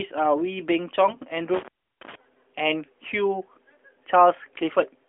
list are Wee Beng Chong Andrew and Hugh Charles Clifford